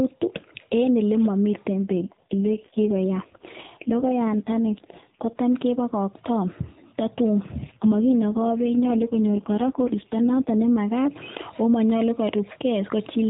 korutu en ole momiten beek ele kikoyam, logoiyandeni kotam kebokoktoi kototun koet, mokinokoi beek ako nyolu konyor koristo notok nemagat akomonyolu korupkei sikochilgei